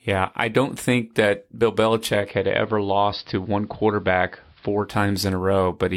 Yeah, I don't think that Bill Belichick had ever lost to one quarterback four times in a row, but